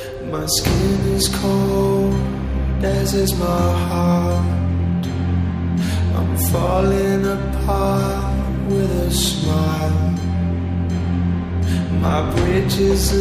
Where's is my heart? I'm falling apart with a smile. My bridges